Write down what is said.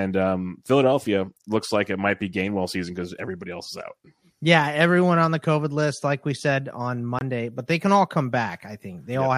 um, Philadelphia looks like it might be Gainwell season because everybody else is out. Yeah, everyone on the COVID list, like we said on Monday, but they can all come back. I think they yep. all